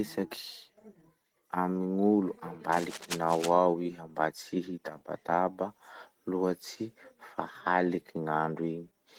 hiresaky amy gn'olo ambalikinao ao iha mba tsy hitabataba loatsy fa haliky gn'andro igny.